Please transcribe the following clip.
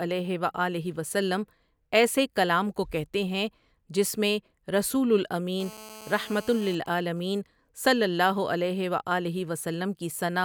علیہ وآلہ وسلم ایسے کلام کو کہتے ہیں جس میں رسول الامین رحمۃ اللعٰلمين صلی اللہ علیہ وآلہ وسلم کی ثناء